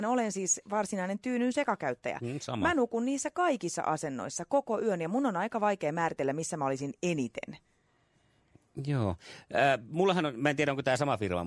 olen siis varsinainen tyynyn sekakäyttäjä. Mm, sama. Mä nukun niissä kaikissa asennoissa koko yön ja mun on aika vaikea määritellä, missä mä olisin eniten. Joo. Äh, mullahan on, mä en tiedä onko tämä sama firma,